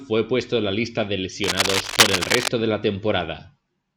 fue puesto en la lista de lesionados por el resto de la temporada.